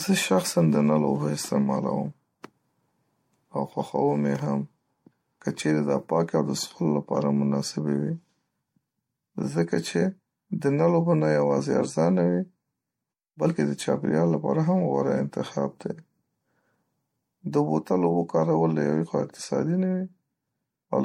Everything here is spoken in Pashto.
.زه شخصاً د نل اوبه استعالوم او خوښوم يې هم، که چیرې دا پاکې او د څښلو لپاره مناسبې وي ځکه چې د نل اوبه نه یوازې ارزانه وي، بلکې د چاپېریال لپاره هم غوره انتخاب دی. د بوتل اوبو کارول له یوې خوا اقتصادي نه وی او